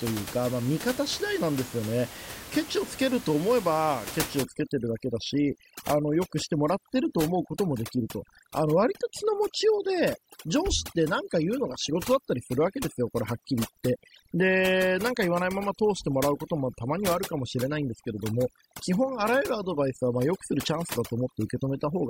というか、まあ、見方次第なんですよね。ケチをつけると思えば、ケチをつけてるだけだし、あの、よくしてもらってると思うこともできると。あの、割と気の持ちようで、上司って何か言うのが仕事だったりするわけですよ、これはっきり言って。で、何か言わないまま通してもらうこともたまにはあるかもしれないんですけれども、基本あらゆるアドバイスは、まあ、良くするチャンスだと思って受け止めた方が